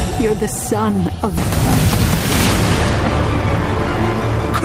You're the son of